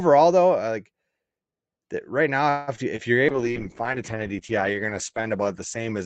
overall, though, uh, like that right now, if, you, if you're able to even find a 1080 Ti, you're gonna spend about the same as